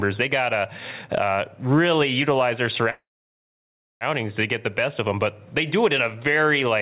they gotta uh, really utilize their surroundings to get the best of them, But they do it in a very like